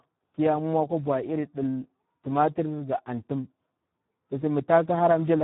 tin ya mwar aboay mjir ghisin mitahu khara